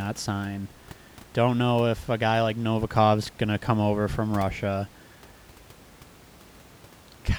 not sign. Don't know if a guy like Novikov's going to come over from Russia.